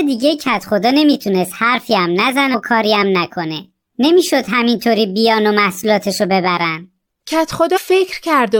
دیگه کت خدا نمیتونست حرفی هم نزنه و کاری هم نکنه نمیشد همینطوری بیان و محصولاتشو ببرن کت خدا فکر کرد و